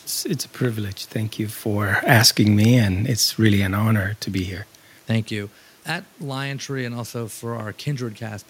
It's, a privilege. Thank you for asking me, and it's really an honor to be here. Thank you. At LionTree and also for our KindredCast